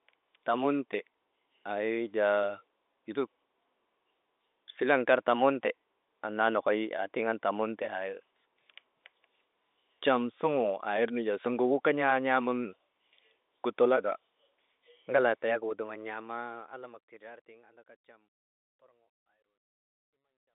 Tamun te aa ir nu jaa lutok filan kar tamun te, annaa nokoy haa tiŋ an tamunte aa cam suŋuu aa irnu jaa suŋogu kan̰aa n̰aaman gutulaka ŋalaa tayaka wuduŋan n̰aamaa alamak tindriyar tiŋ andaka cam torŋo aa irnu ti, iman cam